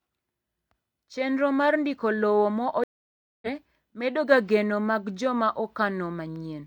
chenro mar ndiko lowo ma medo ga geno mag joma okano manyieny